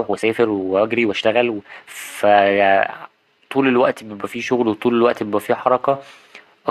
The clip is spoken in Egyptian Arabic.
وأسافر وأجري وأشتغل و فا طول الوقت بيبقى فيه شغل وطول الوقت بيبقى فيه حركة